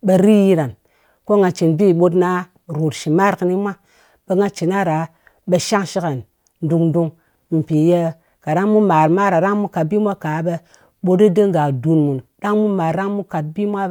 ɓe rit yitɗan, ko nga cɨn bi ɓutna rot shɨ mar kɨni mwa. Ɓe nga cɨn a ɗa ɓe shangshɨk ngan dung-dung. Mpì ye kaɗang mu màr-mar ɗa ɗang mu kat bi mwa ka ɓe ɓut kɨ dinga dun mùn. Ɗang mu mar ɗang mu kat bi mwa